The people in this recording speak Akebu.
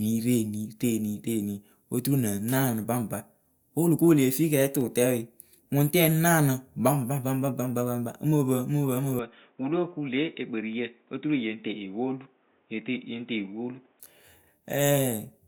enii. rɨ enii, rɨ enii, rɨ enii oturu nɨŋ naanɨ baŋba wo wɨ lo ko wɨ lée fii kɛɛtʊʊtǝǝ we ŋʊŋtɛɛ ŋ naanɨ baŋpa baŋba, baŋba, baŋba, ŋ mɨ pǝ, ŋ mɨ pǝ ŋ mɨ pǝ, ŋ wɨ wɨ lóo ku oturu lě ekperiyǝ yɨŋ tɨ yɨ puulu. Yɨ tɨ, yɨ ŋ tɨ yɨ puulu.